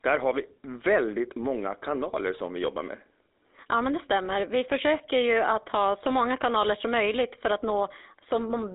där har vi väldigt många kanaler som vi jobbar med. Ja, men det stämmer. Vi försöker ju att ha så många kanaler som möjligt för att nå så